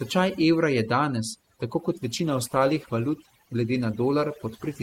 Tečaj evra je danes, tako kot večina ostalih valut, glede na dolar pod